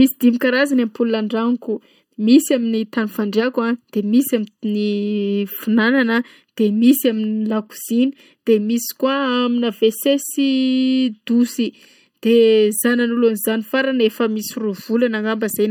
Misy dimy karazany ampola an-dragnoko: misy amin'ny tany fandriàko a de misy am- ny fihinanana de misy am'lakozia de misy koa aminà WC sy dosy. De za nanolo an'zany farany efa misy roa volana ngamba ay